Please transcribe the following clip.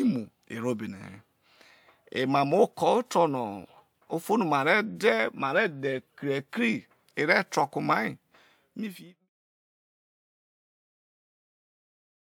imu e ro obone hei emamo oko oro no ufo no ma re de ma re dhe krekri e re to ke omai, fiki ikpehre idhere no ma wo no ighogho, itori